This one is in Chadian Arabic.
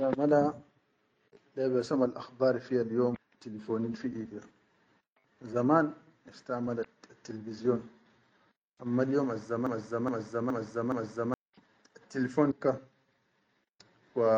bastamala le basamal akhbar fiya liyom telefoni fi idi, zaman astamalat televizon. Amma al yom azzaman telefon tifukka wa